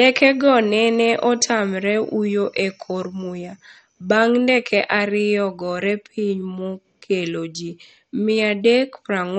Ndekego nene otam uyo e kor muya bang' ndeke ariyo gore piny mokelo ji 346